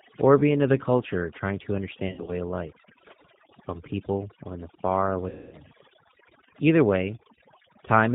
or be another culture trying to understand a way of life from people of a faraway land. Either way, time